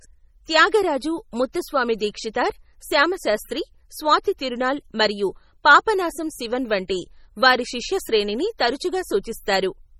త్యాగరాజు, ముత్తుస్వామి దీక్షితార్, శ్యామ శాస్త్రి, స్వాతి తిరునాళ్ మరియు పాపనాశం శివన్ వంటి వారి శిష్య శ్రేణిని తరచుగా సూచిస్తారు.